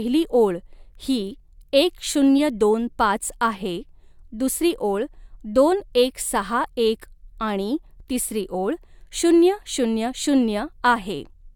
पहिली ओळ ही एक शून्य दोन पाच आहे दुसरी ओळ दोन एक सहा एक आणि तिसरी ऒळ शून्य शून्य शून्य आहे.